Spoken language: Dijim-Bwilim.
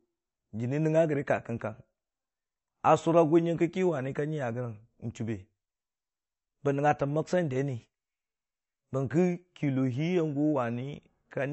jɨnii nəngnga gərə ka kənkang, a sʊr ra gʊ yəngkə ki wani ka nya gərəng chuube bə nəngngatən məbsai deni bə ki kɨllohi ya gʊ wani ka